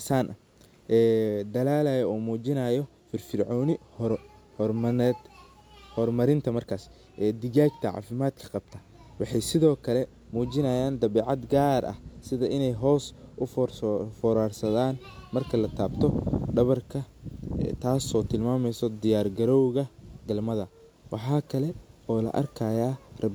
ah, ee dalalyo oo mujinayo firfirconi hormarinta markas ee digagta cafimadka gabto, waxay Sidhokale gaar ah sidha in uforansadan marka latabto dawarka taas oo tilmameyso diyar galowa tarmada, waxa kalo oo laarkaya